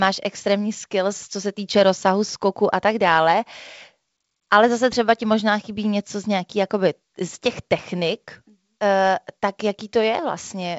máš extrémní skills, co se týče rozsahu skoku a tak dále, ale zase třeba ti možná chybí něco z nějaký, jakoby, z těch technik, Eh, tak jaký to je vlastně?